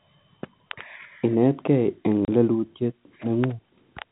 Inetgei eng lelutiet nengung